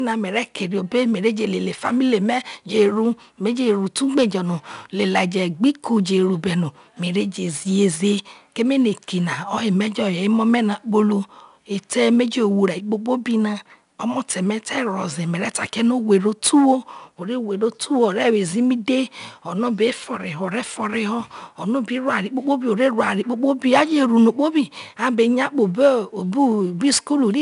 mere jọ kugbe famili me rue, meje lelai gbiku be no mereje ziheze kemene eki na mejo yo emo̱me̱ na kpolo ethe me je wurai kpobina, omoteme terhoze mere takre no̱ owhere otor uwho, ore where otor uwho ore je woze imidhe, ono be foreho, ore foreho, ono be rua re kpo kpo bi ore lu, aje rue no are kpobe̱ sukuru